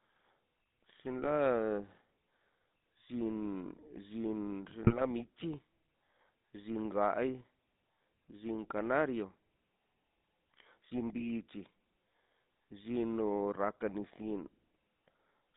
xinla shin shib xla michi llin gai llin kanario llin bichi llino rakanisin